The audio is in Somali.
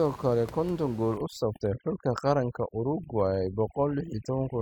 kale 50 gool u saftay xulka qaranka Uruguay 116